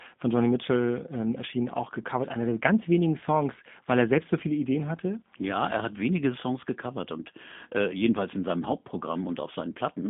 von Joni Mitchell ähm, erschienen, auch gecovert. Einer der ganz wenigen Songs, weil er selbst so viele Ideen hatte. Ja, er hat wenige Songs gecovert und äh, jedenfalls in seinem Hauptprogramm und auf seinen Platten.